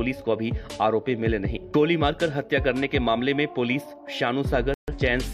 police को अभी आरोपी मिले नहीं गोली मारकर हत्या करने के मामले में पुलिस शानू सागर चैन